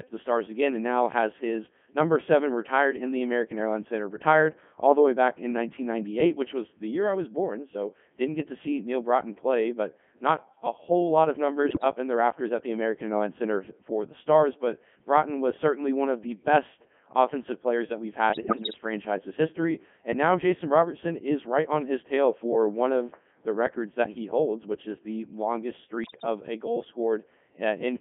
the Stars again, and now has his number seven retired in the American Airlines Center, retired all the way back in 1998, which was the year I was born. So didn't get to see Neal Broten play, but not a whole lot of numbers up in the rafters at the American Airlines Center for the Stars, but Broten was certainly one of the best offensive players that we've had in this franchise's history. And now Jason Robertson is right on his tail for one of the records that he holds, which is the longest streak of a goal scored uh, in